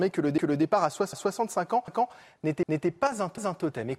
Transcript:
que le départ à 65 ans n'était pas un totem.